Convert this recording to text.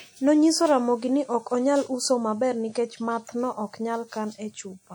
Nonyiso Ramogi ni ok onyal uso maber nikech math no oknyal kan e chupa.